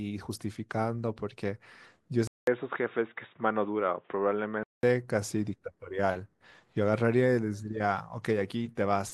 y justificando porque yo sería de esos jefes que es mano dura, probablemente casi dictatorial. Yo agarraría y les diría, ok, aquí te vas,